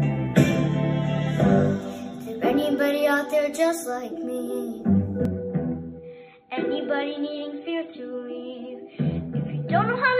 anybody out there just like me. Anybody needing fear to leave. If you don't know how to